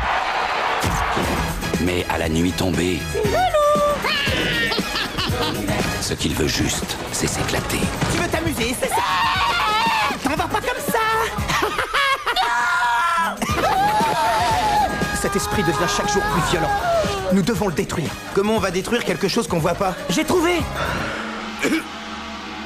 Mais à la nuit tombée... Ce qu'il veut juste, c'est s'éclater. Tu veux t'amuser, c'est ça T'en vas pas comme ça Cet esprit devient chaque jour plus violent. Nous devons le détruire. Comment on va détruire quelque chose qu'on voit pas J'ai trouvé